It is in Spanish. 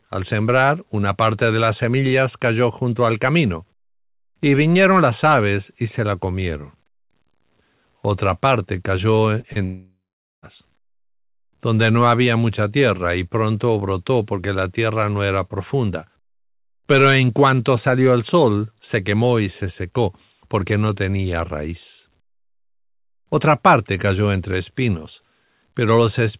Al sembrar, una parte de las semillas cayó junto al camino, y vinieron las aves y se la comieron. Otra parte cayó entre piedras, donde no había mucha tierra, y pronto brotó porque la tierra no era profunda. Pero en cuanto salió el sol, se quemó y se secó, porque no tenía raíz. Otra parte cayó entre espinos, pero los